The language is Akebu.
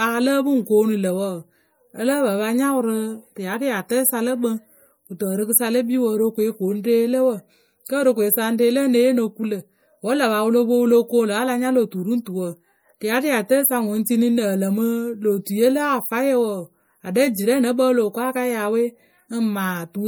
a lǝ́ǝ pɨ ŋ koonu lǝ̂ wǝǝ ǝ lǝh pǝ pa nya wǝ rǝ riariatǝyǝ sa lǝ kpǝŋ. Kɨto ǝrɨkɨsa le kpii worokoe ko ŋ re lǝ wǝ. Kǝ́ worokoesa ŋ re lǝ ŋ ne yee ŋ no ku lǝ̂ wǝ́ ŋlǝ̈ paa wǝ lo poŋ wǝ lo koonu lǝ̈ wǝ́ a la nya lö tu ru ŋ tu wǝǝ, riariatǝyǝ sa ŋwǝ ŋ tini ŋ nǝǝ lǝmɨ lô otuiye la afayǝ wǝǝ, aɖɛ jirɛ nǝ kpǝŋ wǝ́ o loh ko a ka yaa we ŋ maa tuwǝ